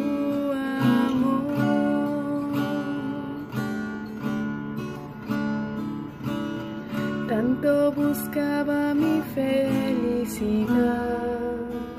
buscaba mi felicidad.